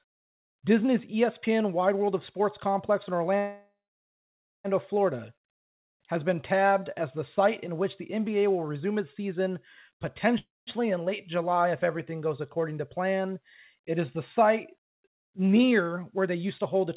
Disney's ESPN Wide World of Sports complex in Orlando, Florida has been tabbed as the site in which the NBA will resume its season, potentially in late July if everything goes according to plan. It is the site near where they used to hold the